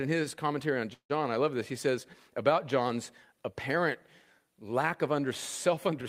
in his commentary on John, I love this, he says about John's apparent lack of under, self